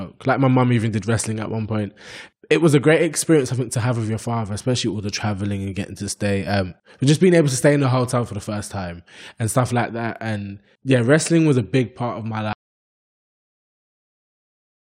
joke. Like my mum even did wrestling at one point. It was a great experience, I think, to have with your father, especially all the traveling and getting to stay, um, just being able to stay in the hotel for the first time and stuff like that. And yeah, wrestling was a big part of my life, father's